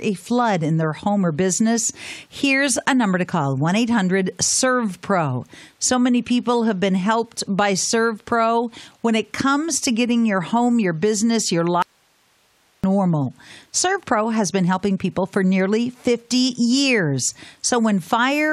a flood in their home or business, here's a number to call 1 800 Servpro. So many people have been helped by Servpro when it comes to getting your home, your business, your lives normal. Servpro has been helping people for nearly 50 years. So when fire